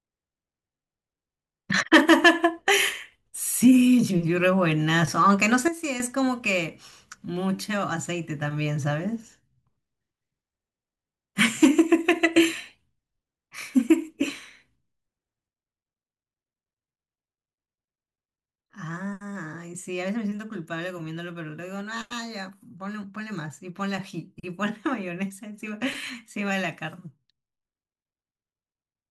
Sí, Yuyuru es buenazo, aunque no sé si es como que mucho aceite también, ¿sabes? Ay, sí, a veces me siento culpable comiéndolo, pero luego digo, no, ah, ya, ponle, ponle más, y ponle ají, y ponle mayonesa encima, encima de la carne.